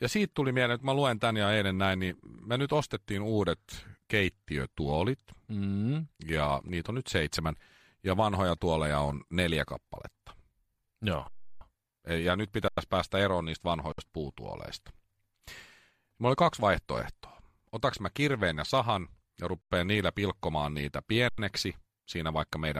Ja siitä tuli mieleen, että mä luen tän ja eilen näin, niin me nyt ostettiin uudet keittiötuolit, mm. ja niitä on nyt seitsemän, ja vanhoja tuoleja on neljä kappaletta. Joo. Eh, ja nyt pitäisi päästä eroon niistä vanhoista puutuoleista. Mulla oli kaksi vaihtoehtoa. Otaks mä kirveen ja sahan ja rupean niillä pilkkomaan niitä pieneksi siinä vaikka meidän